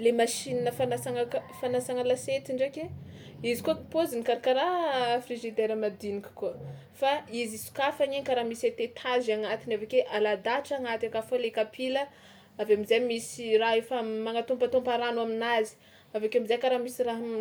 Le machine fanasana ka- fanasana lasiety ndraiky e, izy koa paoziny karakaraha frigidaire madinika koa fa izy sokafagna karaha misy ététage agnatiny avy ake alahadahatra agnaty akanfao le kapila avy eo am'zay misy raha efa manatopatopa rano aminazy avy akeo am'zay karaha misy raha m-